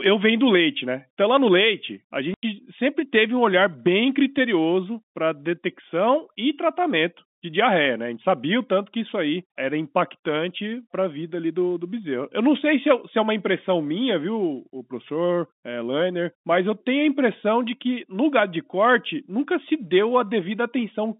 eu venho do leite, né? Então, lá no leite, a gente sempre teve um olhar bem criterioso para detecção e tratamento de diarreia, né? A gente sabia o tanto que isso aí era impactante para a vida ali do, do bezerro. Eu não sei se é, se é uma impressão minha, viu, o professor é, Leiner, mas eu tenho a impressão de que no gado de corte nunca se deu a devida atenção